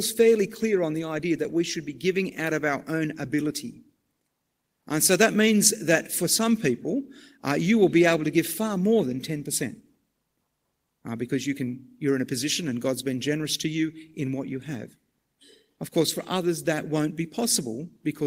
fairly clear on the idea that we should be giving out of our own ability. And so that means that for some people, uh, you will be able to give far more than 10%. Uh, because you can, you're in a position and God's been generous to you in what you have. Of course, for others, that won't be possible because